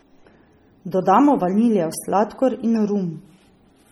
Dodamo vaniljev sladkor in rum.